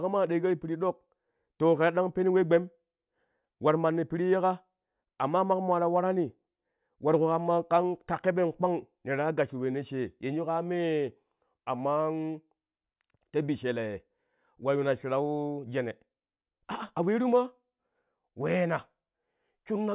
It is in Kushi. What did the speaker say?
maa ɗego ti piri ɗok to kaa ɗang pen we gbem war manni piri yeƙa amma maƙo maa ta warani warƙo man ta keben kpang ne ta warui gassho weeno she yanju kaa mee amma ta bi sheela ye wa yuuna shirau jene aa a weeru maa? Weena shunna